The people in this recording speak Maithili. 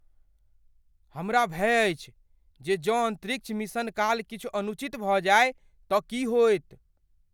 हमरा भय अछि जे जँ अन्तरिक्ष मिशन काल किछु अनुचित भऽ जाय तँ की होयत।